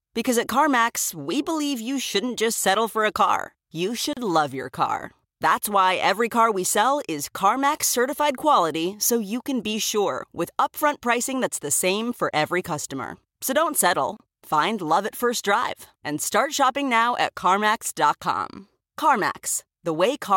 Because at CarMax, we believe you shouldn't just settle for a car, you should love your car. That's why every car we sell is CarMax certified quality so you can be sure with upfront pricing that's the same for every customer. So don't settle. Find love at first drive and start shopping now at CarMax.com. CarMax, the way car